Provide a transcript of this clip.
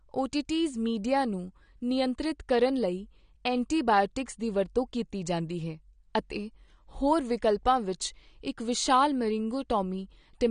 otitis media ਨੂੰ ਨਿਯੰਤਰਿਤ ਕਰਨ ਲਈ ਐਂਟੀਬਾਇਓਟਿਕਸ ਦੀ ਵਰਤੋਂ ਕੀਤੀ ਜਾਂਦੀ ਹੈ, ਅਤੇ ਹੋਰ ਵਿਕਲਪਾਂ ਵਿੱਚ ਇੱਕ ਵਿਸ਼ਾਲ ਮਰਿੰਗੋਟੋਮੀ